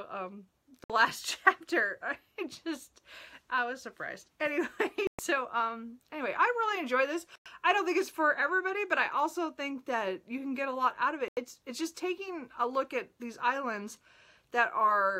um, the last chapter. I just, I was surprised. Anyway, so, um, anyway, I really enjoy this. I don't think it's for everybody, but I also think that you can get a lot out of it. It's, it's just taking a look at these islands that are,